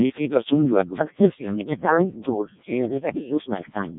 نَزدیٖٮکٕے گژھُن لگ بگ ترٕٛہ کِلومیٖٹر تانۍ دوٗر سری نگرٕ پٮ۪ٹھ یوٗسمَرگہِ تانۍ۔